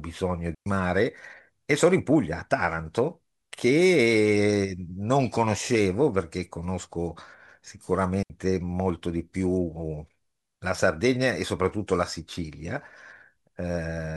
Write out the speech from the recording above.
bisogno di mare e sono in Puglia, a Taranto, che non conoscevo perché conosco sicuramente molto di più la Sardegna e soprattutto la Sicilia.